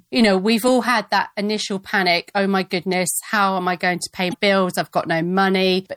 You know, we've all had that initial panic oh my goodness, how am I going to pay my bills? I've got no money. But,